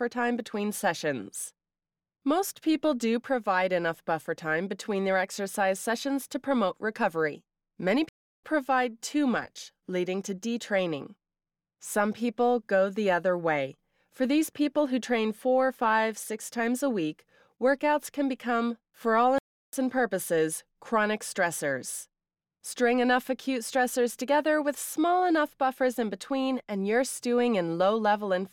time between sessions. Most people do provide enough buffer time between their exercise sessions to promote recovery. Many provide too much, leading to detraining. Some people go the other way. For these people who train four, five, six times a week, workouts can become for all and purposes, chronic stressors. String enough acute stressors together with small enough buffers in between, and you're stewing in low level